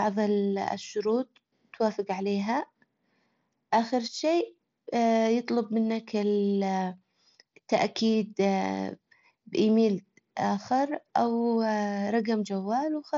بعظ الشروط توافج عليها. اخر شئ يطلب منك التأكيد بايميل اخر او رجم جوال